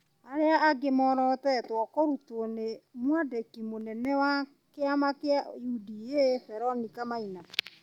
Arĩa angĩ moorotetwo kũrutwo nĩ mwandĩki mũnene wa kĩama kĩa UDA Veronica Maina,